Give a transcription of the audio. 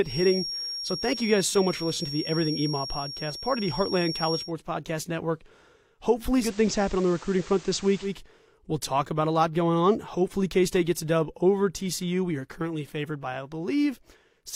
hitting. So thank you guys so much for listening to the Everything EMAW podcast, part of the Heartland College Sports Podcast Network. Hopefully, some good things happen on the recruiting front this week. We'll talk about a lot going on. Hopefully, K State gets a dub over TCU. We are currently favored by, I believe,